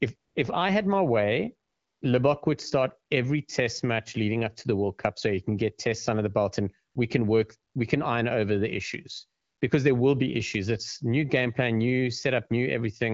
If if I had my way, Libbok would start every test match leading up to the World Cup so he can get tests under the belt and we can work, we can iron over the issues because there will be issues. It's new game plan, new setup, new everything.